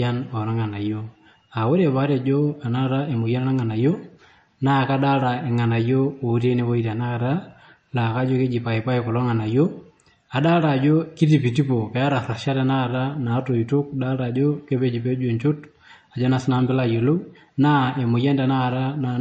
oorng'anayio, aa ore paatejo enakata emoyian oorng'anayio naa kadolta irng'anayio otii ene wuei tenakata naa kajo keji paipai kulo ng'anayio. Adalta ajo kitipitipo keeta rrashat tenakata naatoito, idolta ajo kepejipejo inchot ajo naa sinanu piilo ayiolou naa emoyian tenakata naa